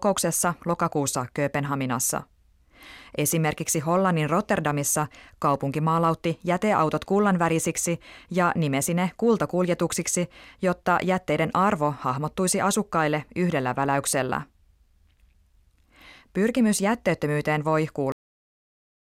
kokouksessa lokakuussa Kööpenhaminassa. Esimerkiksi Hollannin Rotterdamissa kaupunki maalautti jäteautot kullanvärisiksi ja nimesi ne kultakuljetuksiksi, jotta jätteiden arvo hahmottuisi asukkaille yhdellä väläyksellä. Pyrkimys jätteettömyyteen voi kuulostaa